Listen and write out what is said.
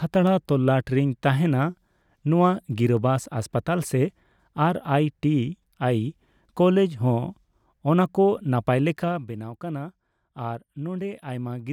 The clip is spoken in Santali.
ᱠᱷᱟᱛᱲᱟ ᱛᱚᱞᱞᱟᱴ ᱨᱮᱧ ᱛᱟᱦᱮᱱᱟ ᱱᱚᱣᱟ ᱜᱤᱨᱟᱹᱵᱟᱥ ᱦᱟᱥᱯᱟᱛᱟᱞ ᱥᱮ ᱟᱨ ᱟᱭᱹᱴᱤᱹᱟᱭ ᱠᱚᱞᱮᱡᱽ ᱦᱚᱸᱜᱼᱚ ᱱᱟᱠᱚ ᱱᱟᱯᱟᱭ ᱞᱮᱠᱟ ᱵᱮᱱᱟᱣ ᱠᱟᱱᱟ ᱟᱨ ᱱᱚᱰᱮ ᱟᱭᱢᱟ